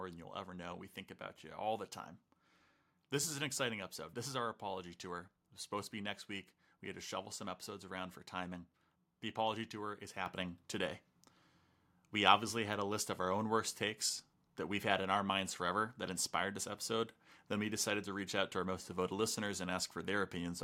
than you'll ever know. We think about you all the time. This is an exciting episode. This is our apology tour. It was supposed to be next week. We had to shovel some episodes around for timing. The apology tour is happening today. We obviously had a list of our own worst takes that we've had in our minds forever that inspired this episode. Then we decided to reach out to our most devoted listeners and ask for their opinions